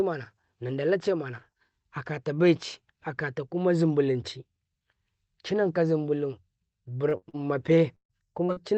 landacacamana aka to bayci akatokuma zumbulaci cinnaka zumbulun burm mafe kuma